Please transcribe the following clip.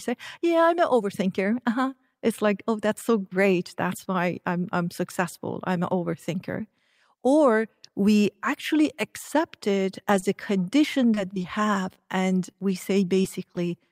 say, yeah, I'm an overthinker. Uh-huh. It's like, oh, that's so great. That's why I'm, I'm successful. I'm an overthinker. Or we actually accept it as a condition that we have. And we say basically,